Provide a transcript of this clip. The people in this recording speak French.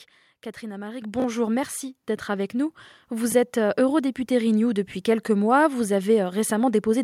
Catherine Amalric, bonjour, merci d'être avec nous. Vous êtes euh, eurodéputée Renew depuis quelques mois. Vous avez euh, récemment déposé